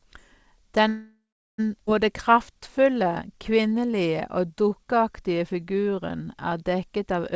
Den både kraftfulle, kvinnelige og dukkeaktige figuren er dekket av